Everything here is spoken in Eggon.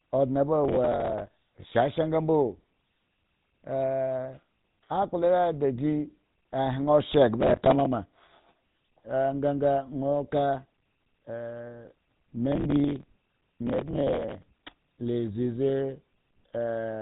Odne ba wo shasha a anga mbo akpla la ba ji hwan osye egba etama anganga, me ibi me bmi ozize